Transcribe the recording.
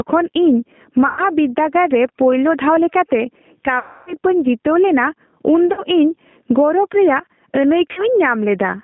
ᱡᱚᱠᱷᱚᱱ ᱤᱧ ᱢᱟᱦᱟᱵᱤᱨᱫᱟᱹᱜᱟᱲ ᱨᱮ ᱯᱳᱭᱞᱳ ᱫᱷᱟᱣ ᱞᱮᱠᱟᱛᱮ ᱠᱟᱹᱣᱰᱤ ᱥᱤᱨᱯᱟᱹᱧ ᱡᱤᱛᱟᱹᱣ ᱞᱮᱱᱟ ᱩᱱᱫᱚ ᱤᱧ ᱜᱚᱨᱚᱵᱽ ᱨᱮᱭᱟᱜ ᱟᱹᱱᱟᱹᱭᱠᱟᱹᱣᱤᱧ ᱧᱟᱢ ᱞᱮᱫᱟ ᱾